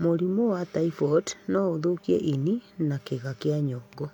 Mũrimũ wa typhoid no ũthũkie ini na kĩĩga kia nyongo.